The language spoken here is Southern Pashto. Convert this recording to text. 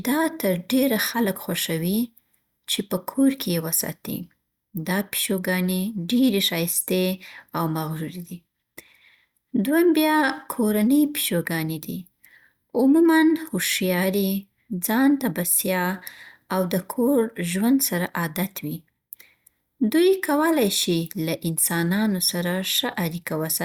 دا تر ډیره خلک خوښوي چې په کور کې یې وساتي. دا پیشوګاني ډیرې ښایستې، او مغروري دي. دریم بیا کورنۍ پیشوګاني دي، عموماً هوښیارې، ځان ته بسیا او د کور ژوند سره عادت وي. دوی کولی شي له انسانانو سره ښه اړیکه